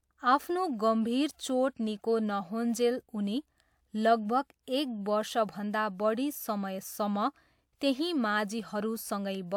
आफ्नो गम्भीर चोट निको नहोउञ्जेल उनी लगभग एक बर्षभन्दा बढी समयसम्म त्यहीँ माझीहरूसँगै